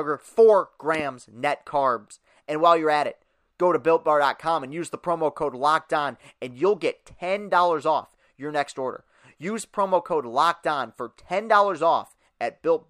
sugar, 4 grams net carbs. And while you're at it, go to builtbar.com and use the promo code locked on, and you'll get $10 off your next order. Use promo code Locked On for ten dollars off at